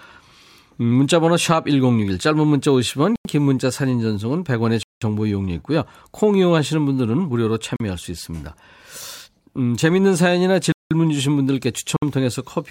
음, 문자 번호 샵 1061, 짧은 문자 50원, 긴 문자 사진 전송은 100원의 정보 이용료 있고요. 콩 이용하시는 분들은 무료로 참여할 수 있습니다. 음, 재밌는 사연이나 질문 주신 분들께 추첨 통해서 커피